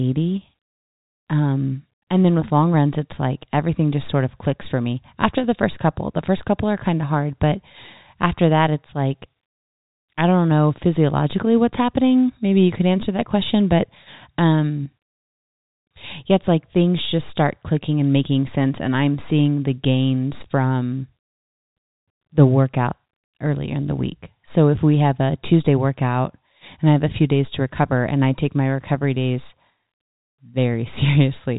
80. Um, and then with long runs, it's like everything just sort of clicks for me after the first couple. The first couple are kind of hard, but after that, it's like, I don't know physiologically what's happening. Maybe you could answer that question, but um, yeah, it's like things just start clicking and making sense. And I'm seeing the gains from the workout earlier in the week. So if we have a Tuesday workout and I have a few days to recover and I take my recovery days very seriously.